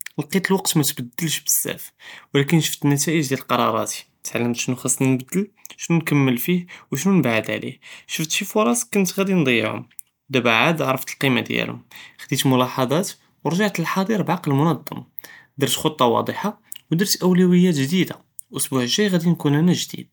לגית אלקות מידלש בזאף, ולקין תעלמת נתאיג'את דיאל קרארתי, תעלמת שנו חסני נבדל שנו נקמל פיה שנו נבעד עליו, שפת שי פראס קנת גאדי נדיעום, דבא עד ערפת אלקימה דיאלום, חדית מולהזאת ורג'עת ללח'אדר בעקל מונד'ם, דרת חכת וודחה ודרת אוולויאות ג'דידה, אלאסבוע אלגאי גאדי נكون אנא ג'דיד